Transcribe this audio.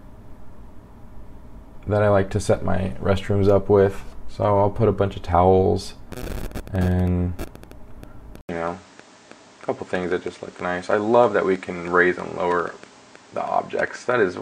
that I like to set my restrooms up with. So I'll put a bunch of towels and, you know, a couple things that just look nice. I love that we can raise and lower the objects. That is